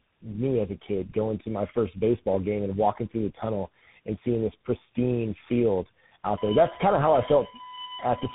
me as a kid going to my first baseball game and walking through the tunnel and seeing this pristine field out there. That's kind of how I felt at the